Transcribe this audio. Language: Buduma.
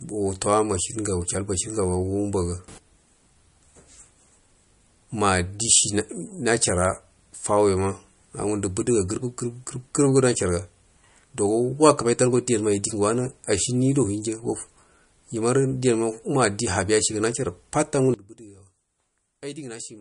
wutuwa nashinga wushal mashir ngauga wu mbaga ma dishi nachara fan ima ngundu bədəga gərəb gərəb ga nasharga dauga wakəmai dango digau ai dingu wanu ashinuida wiyaja imar diyanma ma di habiyashiga washer fat a ngu ndu bədaga ai dingu nashi